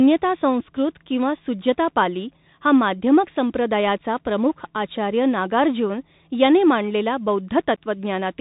शून्यता संस्कृत किंवा सुज्जता पाली हा माध्यमक संप्रदायाचा प्रमुख आचार्य नागार्जुन याने मांडलेला बौद्ध तत्त्वज्ञानातील